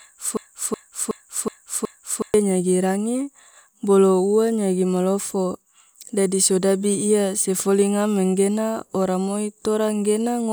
ija nyagi range bolo ua nyagi malofo, dadi sodabi iya se foli ngam engena ora moi tora engena